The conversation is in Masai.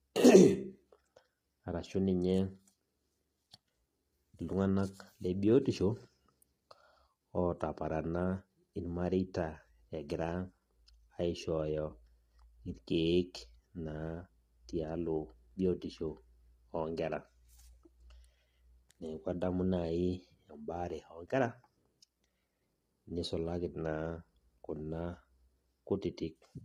arashu ninye iltung'ana lee biotisho otaparana irmareita egira aishoyo irkeek naa tialo biotisho oo nkera neeku adamu naaji ebaare oo nkera nisulaki naa Kuna kutiti